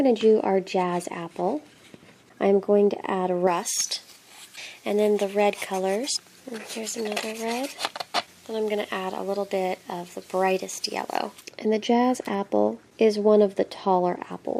going to do our jazz apple. I'm going to add rust and then the red colors. And here's another red. Then I'm going to add a little bit of the brightest yellow. And the jazz apple is one of the taller apples.